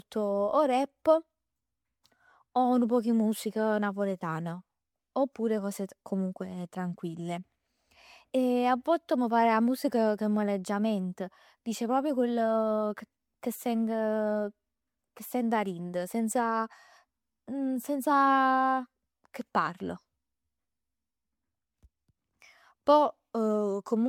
o rap, o nu poc 'e musica napoletana, o comunque cose tranquille. E a vole m' pare che 'a musica m' legg 'a ment. Dice proprio quello ch- che sent, che sent dint. Senza senza che parlo. Pò comunque